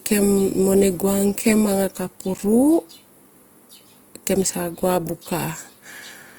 ikem vane gua ngkem anga kapuru kem sa gua buka